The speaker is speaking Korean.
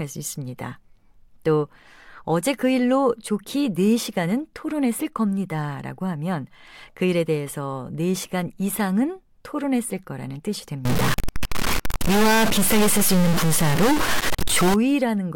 수 있습니다. 또 어제 그 일로 좋기 4시간은 토론했을 겁니다. 라고 하면 그 일에 대해서 4시간 이상은 토론했을 거라는 뜻이 됩니다. 이와 비슷하게 쓸 수 있는 부사로 조이라는